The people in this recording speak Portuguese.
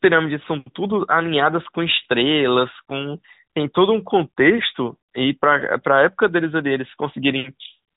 pirâmides são tudo alinhadas com estrelas, com tem todo um contexto, e para para a época deles ali, eles conseguirem